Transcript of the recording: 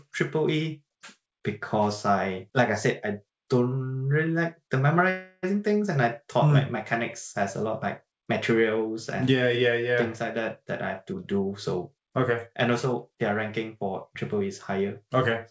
triple E because I, like I said, I don't really like the memorizing things, and I thought mm. like mechanics has a lot like materials and yeah, yeah, yeah. things like that that I have to do. So okay, and also their ranking for triple is higher. Okay,